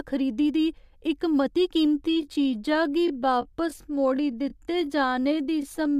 खरीदी दी इक मती कीमती चीजा गी बापस मोड़ी दित्ते जाने दी